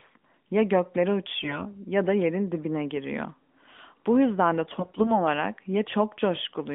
ya göklere uçuyor ya da yerin dibine giriyor. Bu yüzden de toplum olarak ya çok coşkuluyuz